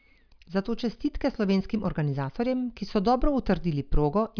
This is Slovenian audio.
Zato čestitke slovenskim organizatorjem, ki so dobro utrdili progo